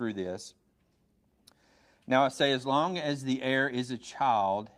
through this. Now I say, as long as the heir is a child,